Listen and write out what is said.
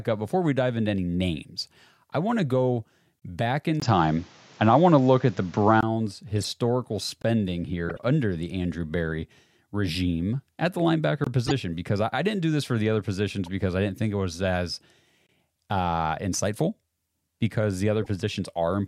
up before we dive into any names. I want to go back in time and I want to look at the Browns' historical spending here under the Andrew Berry regime at the linebacker position because I, I didn't do this for the other positions because I didn't think it was as uh, insightful because the other positions are